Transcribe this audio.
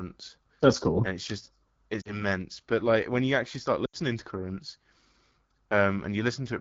Currents. That's cool. And it's just it's immense. But like when you actually start listening to Currents, um, and you listen to it